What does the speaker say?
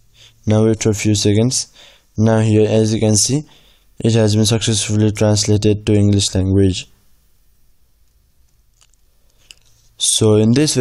now wait for a few seconds now here as you can see it has been successfully translated to English language. So in this